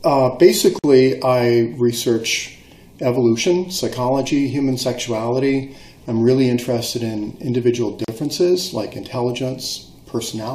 Uh, basically, I research evolution, psychology, human sexuality. I'm really interested in individual differences like intelligence, personality